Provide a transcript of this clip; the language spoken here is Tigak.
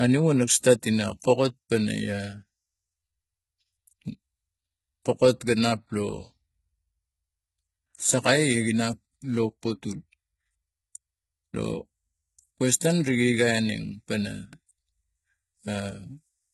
Na new wana stat ina kokot ganap lo sakai igi nap lo potul lo question gi kalaineng pana